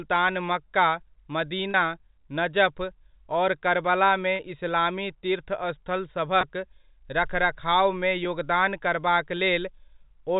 सुल्तान Mecca, Medina, Najaf और कर्बलामे इस्लामी तीर्थस्थलसभक रखरखावमे योगदान करबाक लेल